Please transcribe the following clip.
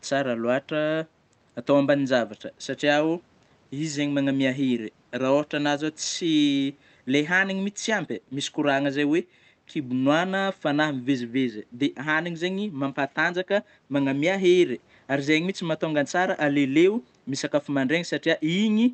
tsara lôatra atao ambanin-javatra, satraia izy zeigny manome hery, raha hôtranahy zao, tsy ,ilay haniny mihintsy tsy ampy eh, misy koragna zay oe: kibo nôana fanahy mivezivezy, de haniny zeigny mampatanjaka, magname hery ary zay mihitsy ahatonga tsara, aleoleo misakafo mandraigny, satria igny